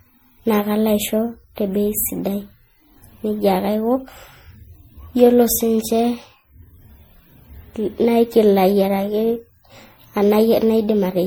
naa kalo aisho, te bei sidai. nejia ake aiko, iyiolo sii ninche naigil ayiaraki, anaa naidim